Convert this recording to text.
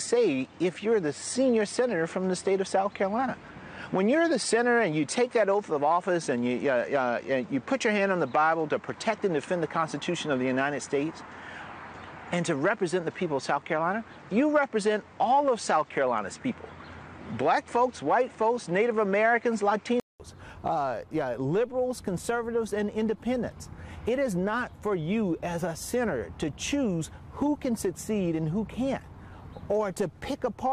say if you're the senior senator from the state of South Carolina? When you're the senator and you take that oath of office and you, uh, uh, you put your hand on the Bible to protect and defend the Constitution of the United States and to represent the people of South Carolina, you represent all of South Carolina's people black folks, white folks, Native Americans, Latinos, uh, yeah, liberals, conservatives, and independents. It is not for you as a senator to choose who can succeed and who can't or to pick apart